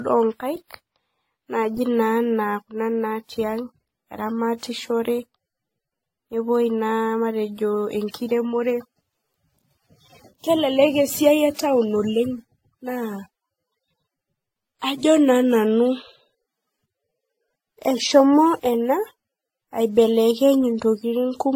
ana eramatare matejo enkiremore, kelek esiai etaun oleng na ajobna nanu eahomo ena aibelekeny ntokitin